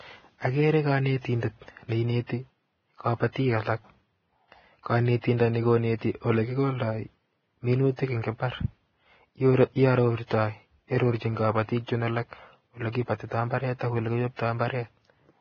Agere kanetindet ne ineti kapatiik alak. Kanetindani konetichi ole kikoldai minutiik eng' imbar, iarortai , iarorchin kapatiik chun alak ole kipatitai mbareet ak ole kichoptoi mbareet.